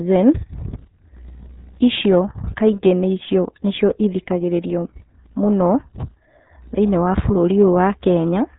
icio kaingĩ nĩcio nĩcio ithikagĩrĩrio mũno, thĩinĩ wa bũrũri ũyũ wa Kenya,